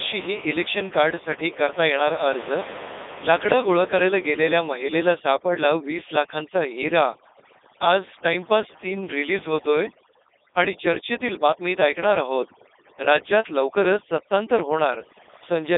वर्षी ही इलेक्शन कार्डसाठी करता येणार अर्ज लाकडं गोळा करायला गेलेल्या महिलेला सापडला वीस लाखांचा हिरा आज टाइमपास तीन रिलीज होतोय आणि चर्चेतील बातमीत ऐकणार आहोत राज्यात लवकरच सत्तांतर होणार संजय